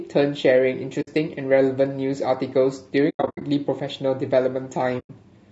turns sharing interesting and relevant news articles during our weekly professional development time